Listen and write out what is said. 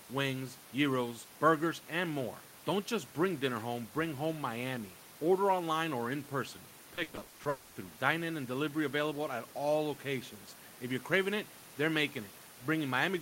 wings, gyros, burgers, and more. Don't just bring dinner home, bring home Miami. Order online or in person. Pickup, drive through, dine in, and delivery available at all locations. If you're craving it, they're making it. Bringing Miami